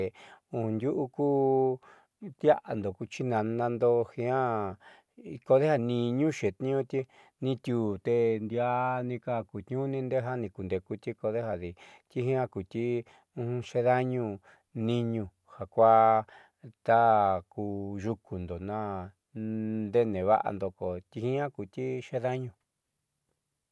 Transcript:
ndiuuku tiaando ku chinanando jiaa kodeja niiñu xeetniiñuti nitiuu ndiaanika kutniuuni ndeeja nikundeekuti kodejadi tijiaá kutixeedaañu niiñu ja kuaata ku yukundo na ndee neva'ando ko tijiaa kuti xeedaañu.